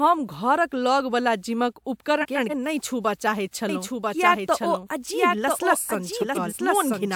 हम घरक लगवला जिमक उपकरणकेँ नहि छूबय चाहैत छलहुँ किएक तँ ओ अजीब लसलस सन छल, मन घिना